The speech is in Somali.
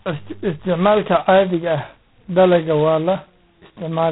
Isticmaalka Caadiga ah Dalagga waa la isticmaali